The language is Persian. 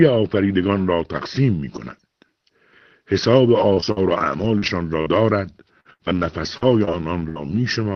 آفریدگان را تقسیم می کند. حساب آثار و اعمالشان را دارد و نفسهای آنان را می شمارد